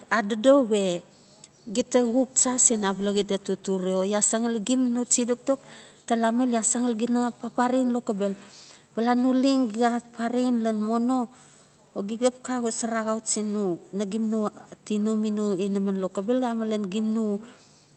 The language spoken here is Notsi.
adodo we gita xuk cha sin abala xida totore o ya san ngali gim no chi dokdok tala mil ya san ngali gi na papare in lokobel. Bala no leng gi xa pare in lanmono o gi xap xosora axauchi no, nagim no tino mi no inaman amalan gim no inaman lokobel amalan gim no